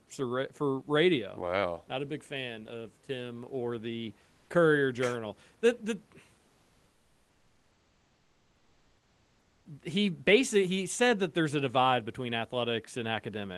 for radio. Wow, not a big fan of Tim or the Courier Journal. The the he basically he said that there's a divide between athletics and academics